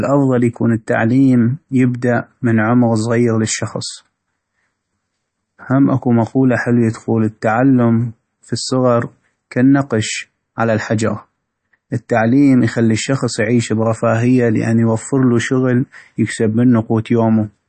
والافضل يكون التعليم يبدء من عمغ صغيغ للشخص ، هم اكو مقولة حلوي تقول التعلم في الصغر كالنقش على الحجغ ، التعليم يخلي الشخص يعيش برفاهية لأن يوفرلو شغل يكسب منو قوت يومو.